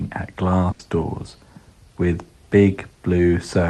at glass doors with big blue